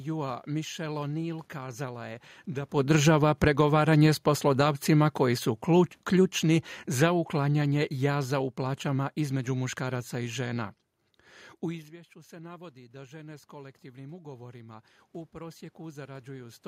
Michelle O'Neill kazala je da podržava pregovaranje s poslodavcima koji su ključni za uklanjanje jaza u plaćama između muškaraca i žena. U izvješću se navodi da žene s kolektivnim ugovorima u prosjeku zarađuju